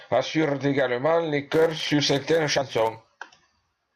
assurent également les chœurs sur certaines chansons.